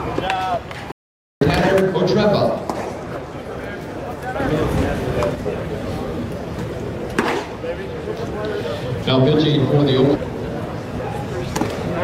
Now pitching for the open. Got